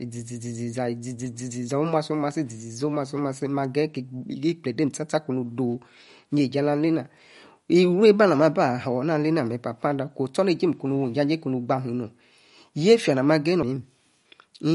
izi-zi-zaa omu-musi izi-zi-zaa. ma geyi ke-kplede mem sta-sta. kum doo. ne-esie ala. lena. iru-eba alah. ma ba-ahona. alena papa adah. ostoonetie kunu. wi-ija-jie. kunu bahim. nom. yefia na ma. norim. iwey